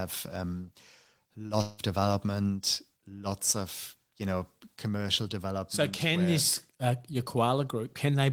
have um, lots development lots of you know commercial development so can this uh, your koala group can they